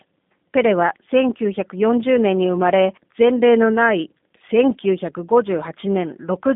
ペレは1940年に生まれ、前例のない1958年、